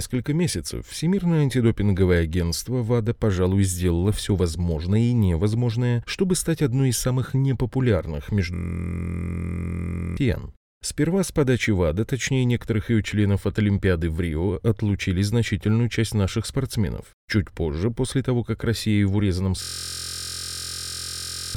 несколько месяцев Всемирное антидопинговое агентство ВАДА, пожалуй, сделало все возможное и невозможное, чтобы стать одной из самых непопулярных международных россиян. Сперва с подачи ВАДА, точнее некоторых ее членов от Олимпиады в Рио, отлучили значительную часть наших спортсменов. Чуть позже, после того, как Россия в урезанном